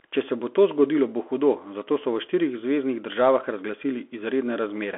Če se bo to zgodilo, bo hudo, zato so v štirih zveznih državah razglasili izredne razmere.